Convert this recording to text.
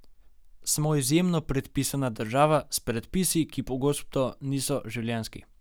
Smo izjemno predpisana država, s predpisi, ki pogosto niso življenjski.